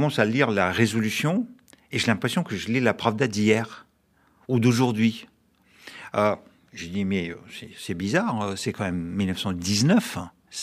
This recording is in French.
commence à lire la résolution, et j'ai l'impression que je lis la Pravda d'hier ou d'aujourd'hui. j'ai dit, mais c'est bizarre, hein, c'est quand même 1919, ça